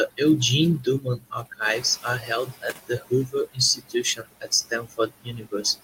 "Eugene Dooman archives" are held at the Hoover Institution at Stanford University.